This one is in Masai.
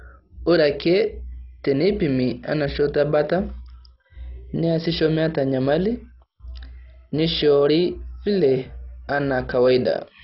Ore ake teneipimi ena shoto ebeta, neasisho meeta enyamali, neishoori VLE anaa kawaida